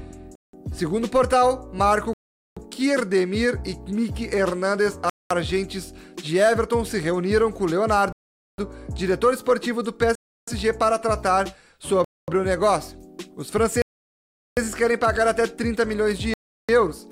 Segundo o portal, Marco Kirdemir e Miki Hernandes, Argentes de Everton, se reuniram com Leonardo, diretor esportivo do PSG, para tratar sobre o negócio. Os franceses querem pagar até 30 milhões de euros,